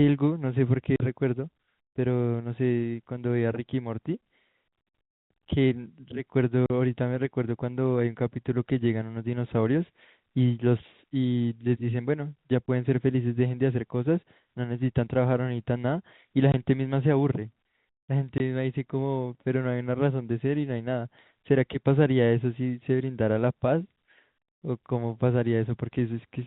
algo, no sé por qué recuerdo, pero no sé, cuando veía a Ricky y Morty. que recuerdo, ahorita me recuerdo cuando hay un capítulo que llegan unos dinosaurios y los y les dicen, bueno, ya pueden ser felices, dejen de hacer cosas, no necesitan trabajar, no necesitan nada, y la gente misma se aburre. La gente misma dice como, pero no hay una razón de ser y no hay nada. ¿Será que pasaría eso si se brindara la paz? ¿O cómo pasaría eso? Porque eso es que